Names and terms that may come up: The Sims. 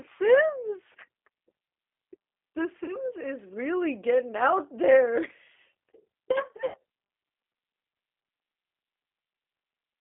Sims. The Sims is really getting out there.